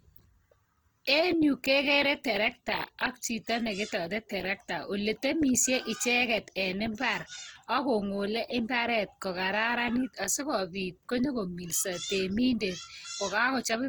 En yu kegere terektaa ak chito nekstotee terektaa. Oletemisie icheket en imbaar, akongoole imbaaret kokararanit asikobiit konyon kogolso reminder, kokochob